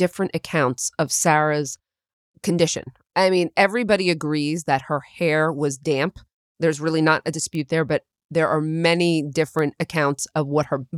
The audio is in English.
different accounts of Sarah's condition. I mean, everybody agrees that her hair was damp. There's really not a dispute there, but there are many different accounts of what her